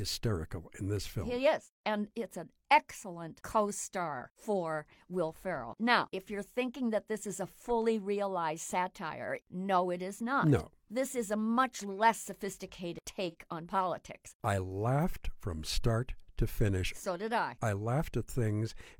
hysterical in this film. He is, and it's an excellent co star for Will Ferrell. Now, if you're thinking that this is a fully realized satire, no, it is not. No. This is a much less sophisticated take on politics. I laughed from start to finish. So did I. I laughed at things,